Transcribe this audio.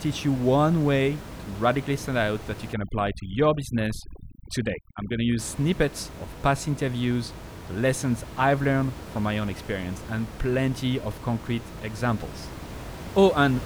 teach you one way to radically stand out that you can apply to your business today. I'm going to use snippets of past interviews, the lessons I've learned from my own experience, and plenty of concrete examples. Oh, and